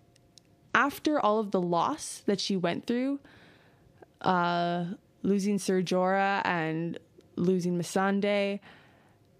after all of the loss that she went through, uh, losing Sir Jorah and losing Missandei,